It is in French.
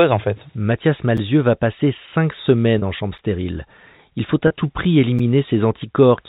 en fait. Mathias Malzieux va passer cinq semaines en chambre stérile. Il faut à tout prix éliminer ces anticorps qui